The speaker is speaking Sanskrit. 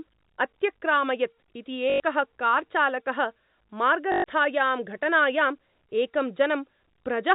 अत्यक्रामयत् इति एकः कार्चालकः मार्गस्थायां घटनायाम् एकं जनं